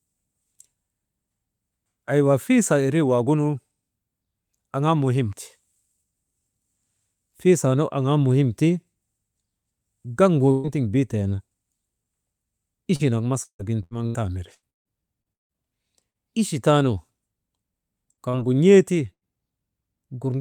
Aywaa fiisaa irii waagunu aŋaa muhim ti fiisaanu aŋaa muhim ti, gak guugin tin biiteenu, ichinak masalak gin ti maŋ taa miri, ichi taanu kaŋgu n̰eeti gurŋayak